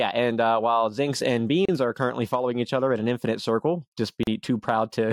yeah, and uh, while Zinx and Beans are currently following each other in an infinite circle, just be too proud